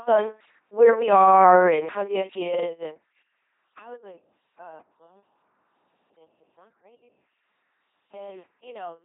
on where we are and how DFT is." And I was like, uh, "Well, it, it's not great." And you know,